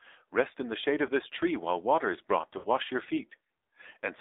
Rest in the shade of this tree while water is brought to wash your feet. And